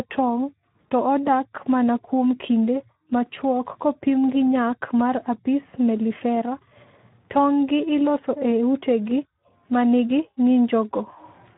tong' to odak mana kuom kinde machuok kopim gi nyak mar Apis mellifera. Tong'gi iloso e utegi ma nigi ng'injogo.